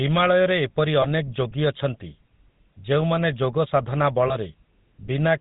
ହିମାଳୟରେ ଏପରି ଅନେକ୍ ଯୋଗୀ ଅଛନ୍ତି, ଯେଉଁମାନେ ଯୋଗସାଧନା ବଳରେ, ବିନା